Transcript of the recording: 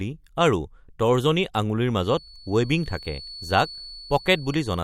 আৰু তৰ্জনী আঙুলিৰ মাজত ৱেবিং থাকে, যাক "পকেট" বুলি জনা